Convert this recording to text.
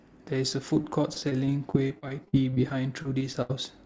There IS A Food Court Selling Kueh PIE Tee behind Trudie's House